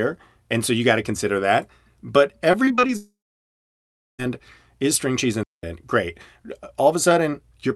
And so you got to consider that but everybody's band is String Cheese Incident. Great. All of a sudden, you're